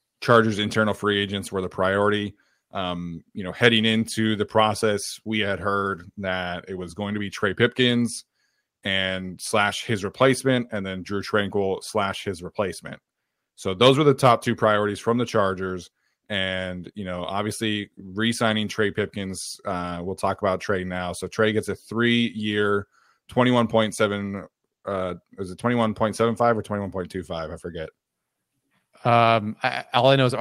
Chargers internal free agents were the priority. Um, you know, heading into the process, we had heard that it was going to be Trey Pipkins, and slash his replacement, and then Drue Tranquill slash his replacement. So those were the top two priorities from the Chargers. And, you know, obviously re signing Trey Pipkins. Uh, we'll talk about Trey now. So Trey gets a three year, 21.7, uh, was it 21.75 or 21.25? I forget. Um, I, all I know is